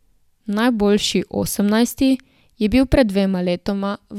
Najboljši, osemnajsti, je bil pred dvema letoma